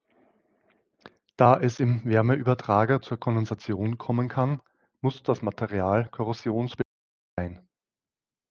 Da es im Wärmeübertrager zur Kondensation kommen kann, muss das Material korrosionsbeständig sein.